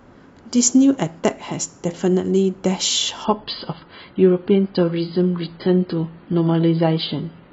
this new attack has definitely dashed hopes of european tourism's return to normalisation